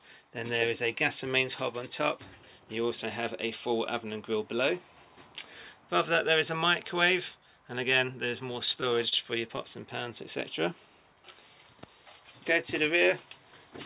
Then there is a gas and mains hob on top. You also have a full oven and grill below. Above that there is a microwave and again there's more storage for your pots and pans etc. Go to the rear of